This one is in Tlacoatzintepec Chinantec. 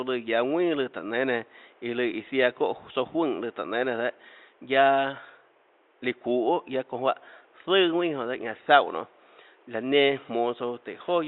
lùã guiaå ðuinà lùã táhå nénâ nenã iã lùã iã ziaã çóhã tsouã juønè lùã tùhå nénâ nenã dehâ guiaâ líâ çuuhå guiohà çounã juáhã zøà ðuinà jonã dehâ zaúhã nonê laå nenã jmonå tsouã tùhå joà